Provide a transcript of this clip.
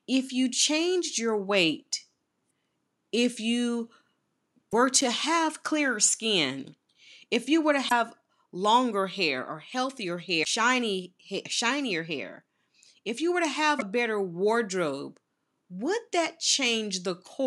If you changed your weight, if you were to have clearer skin, if you were to have longer hair or healthier hair shiny ha- shinier hair, if you were to have better wardrobe, would that change the